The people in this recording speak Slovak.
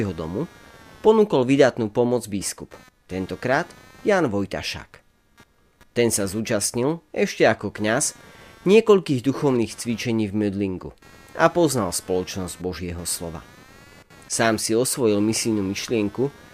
domu ponúkol vydatnú pomoc biskup, tentokrát Jan Vojtašák. Ten sa zúčastnil, ešte ako kňaz, niekoľkých duchovných cvičení v Mödlingu – a poznal spoločnosť Božieho slova. Sám si osvojil misijnú myšlienku